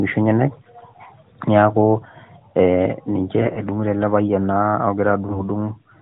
nkishu enyenyek, neeku, ee ninche edungoto ele payian ogira adungidung',